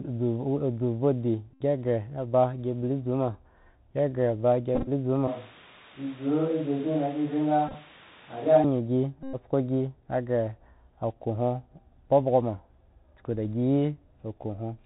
ga be gi bi zoma gi zo ashyi fyen gishi ga ren yi gi sko gi a gre ako hwo babago ban kule ggi yi ako hwo